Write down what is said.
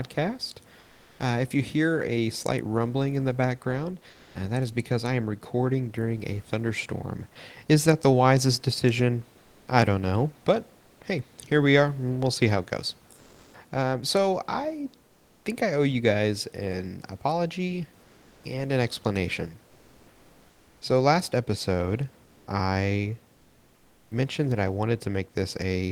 Podcast. Uh, if you hear a slight rumbling in the background, uh, that is because I am recording during a thunderstorm. Is that the wisest decision? I don't know, but hey, here we are, and we'll see how it goes. Um, so, I think I owe you guys an apology and an explanation. So, last episode, I mentioned that I wanted to make this a